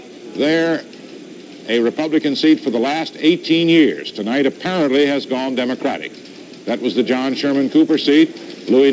there, a Republican seat for the last 18 years. Tonight apparently has gone Democratic. That was the John Sherman Cooper seat. Louis